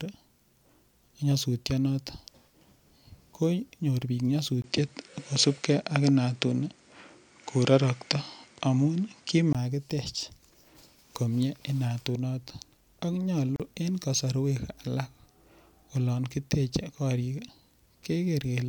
nyasutionoton konyor biik nyosutiet kosupkei ak inatut nekororokto amun kimakitech komie inatut noton akonyolu eng kasorwek alak olon kitechei korik keker kele